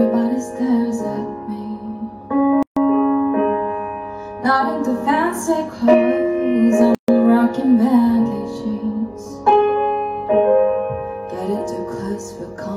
Everybody stares at me Not into fancy clothes I'm rocking baggy jeans Getting too close for